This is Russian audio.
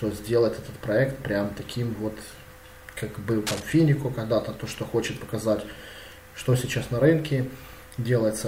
сделает этот проект прям таким вот как был там Финику когда-то, то, что хочет показать, что сейчас на рынке делается.